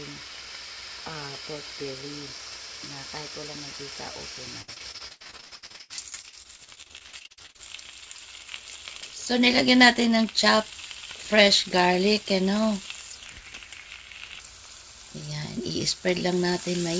uh, pork belly na kahit walang mantika okay na so nilagyan natin ng chopped fresh garlic ano ayan i-spread lang natin